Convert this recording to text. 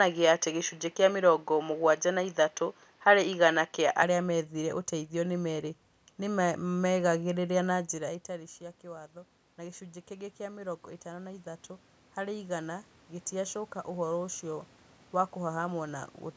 wonanagia atĩ gĩcunjĩ kĩa mĩrongo m ũgwaja na ĩthathat ũ harĩ igana kĩa arĩa methire uteithio nĩ merĩ gagĩrĩra na njĩra itarĩ cia kĩwatho, na gĩcunjĩ kĩngĩ kĩa mĩrongo ĩtano na ithatu harĩ igana gĩtiacuka ũhoro ũcio wa kuhahamwa na